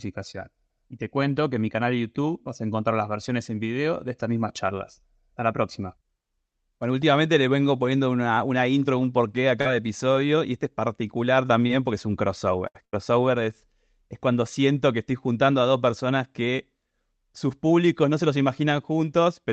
notificación. Y te cuento que en mi canal de YouTube vas a encontrar las versiones en video de estas mismas charlas. Hasta la próxima. Bueno, últimamente le vengo poniendo una, intro, un porqué a cada episodio, y este es particular también porque es un crossover. Crossover es, es cuando siento que estoy juntando a dos personas que sus públicos no se los imaginan juntos, pero